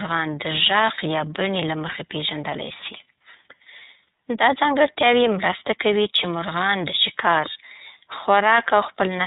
مرغان د ږغ یا بڼې له مخې پېژندلای سي. دا ځانګړتیاوې مرسته کوي چې مرغان د ښکار، خوراک او خپل